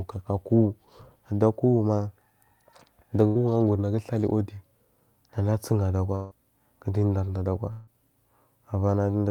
kaka a kowo wuu na a kowu wuma dugu wuu ugur na agu utaliyi wudiyi naja asugu ala kwa gada udaida ala kwa abana duda